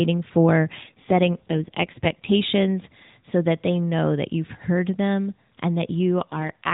waiting for, setting those expectations so that they know that you've heard them and that you are